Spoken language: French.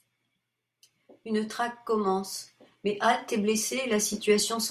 Une traque commence mais Halt est blessé et la situation